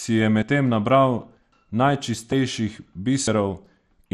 Si je medtem nabral najčistejših biserov